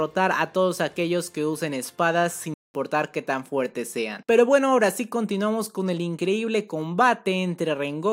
derrotar a todos aquellos que usen espadas sin importar qué tan fuertes sean. Pero bueno, ahora sí continuamos con el increíble combate entre